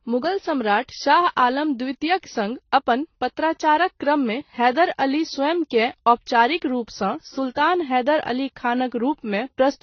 मुगल सम्राट शाह आलम द्वितीयक सङ्ग अपन पत्राचारक क्रममे हैदर अली स्वयंकेँ औपचारिक रूपसँ सुल्तान हैदर अली खानक रूपमे प्रस्तुत